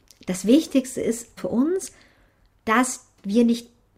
Das Wichtigste ist für uns, dass wir nicht